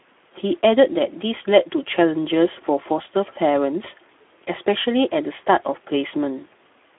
he added that this led to challenges for foster parents especially at the start of placement